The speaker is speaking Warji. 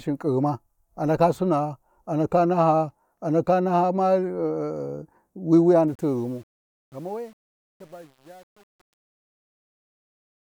ʒhashinkighima, andaka sinaa landaka naha, andaka naha ma uh—uh-- wi wuyani tighighimu, ghama we-e, caba ghi layi muna khiya